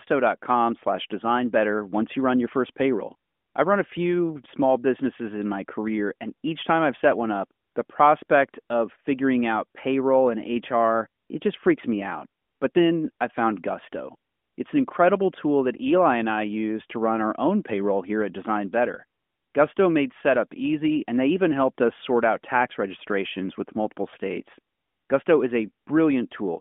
gusto.com slash design better once you run your first payroll. I've run a few small businesses in my career, and each time I've set one up, the prospect of figuring out payroll and HR, it just freaks me out. But then I found Gusto. It's an incredible tool that Eli and I use to run our own payroll here at Design Better. Gusto made setup easy, and they even helped us sort out tax registrations with multiple states. Gusto is a brilliant tool.